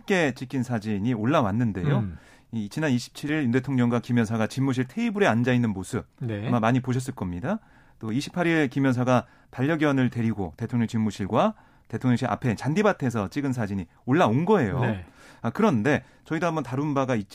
함께 찍힌 사진이 올라왔는데요. 음. 이 지난 27일 윤 대통령과 김 여사가 집무실 테이블에 앉아 있는 모습 네. 아마 많이 보셨을 겁니다. 또 28일 김 여사가 반려견을 데리고 대통령 집무실과 대통령실 앞에 잔디밭에서 찍은 사진이 올라온 거예요. 네. 아, 그런데 저희도 한번 다룬 바가